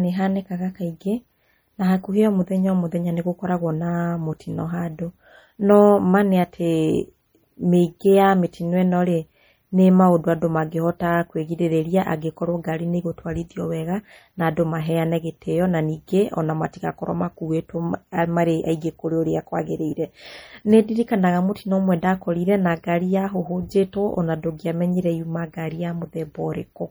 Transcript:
nĩ ĩhanĩkaga kaingĩ, na hakuhĩ o mũthenya o mũthenya nĩ gũkoragwo na mũtino handũ. No ma nĩ atĩ, mĩingĩ ya mĩtino ino rĩ, nĩ ũndũ andũ mangĩhota kũĩrigĩrĩria angĩkorwo ngarĩ nĩ igũtwarithio wega, na andũ maheyane gĩtĩo, na matigakorwo makuĩte marĩ aingĩ kũrĩũrĩa kwagĩrĩire. Nĩ ndirikanaga mũtino ũmwe ndakorire, na ngari yahũhũnjĩtwo ona ndũngĩamenyire yuma ngari ya mũthemba ũrĩkũ.